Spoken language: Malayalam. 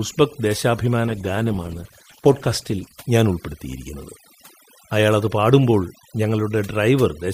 ഉസ്ബക് ദേശാഭിമാന ഗാനമാണ് പോഡ്കാസ്റ്റിൽ ഞാൻ ഉൾപ്പെടുത്തിയിരിക്കുന്നത് അയാളത് പാടുമ്പോൾ ഞങ്ങളുടെ ഡ്രൈവർ